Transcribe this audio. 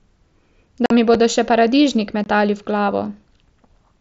mi bodo še paradižnik metali v glavo!